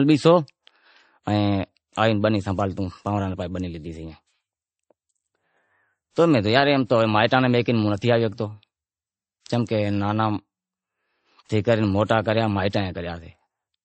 بھی سو آن آوے بنی سنبھال، بنی لیدہی سے تو میں کہیوکہ یار مائیٹاں ناں مہیکے ہوں نتھی آوی سگھتو چمکہ ناناں سیں موٹا کریا مائیٹاں کریا